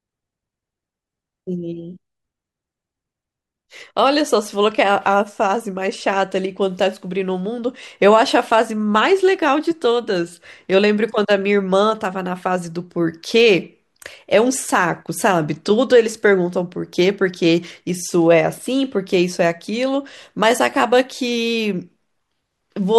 Olha só, você falou que é a, a fase mais chata ali quando tá descobrindo o mundo. Eu acho a fase mais legal de todas. Eu lembro quando a minha irmã tava na fase do porquê. É um saco, sabe? Tudo eles perguntam por quê, porque isso é assim, porque isso é aquilo, mas acaba que